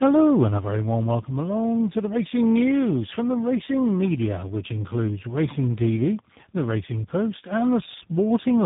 Hello, and a very warm welcome along along to the racing news from the racing media, which includes Racing TV, the Racing Post, and the Sporting